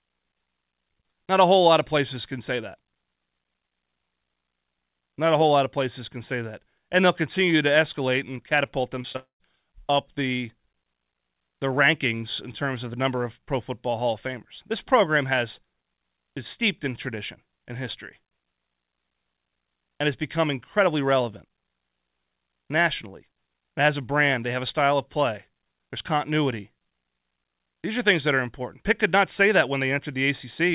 Not a whole lot of places can say that. Not a whole lot of places can say that. And they'll continue to escalate and catapult themselves up the the rankings in terms of the number of pro football hall of famers. This program has is steeped in tradition and history and has become incredibly relevant nationally. It has a brand, they have a style of play, there's continuity. These are things that are important. Pitt could not say that when they entered the ACC